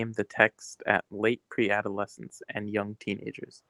aim the text at late pre-adolescents and young teenagers.